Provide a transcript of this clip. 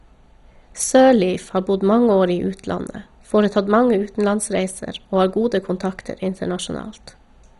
Sirleaf har bodd mange år i utlandet, foretatt mange utenlandsreiser og har gode kontakter internasjonalt.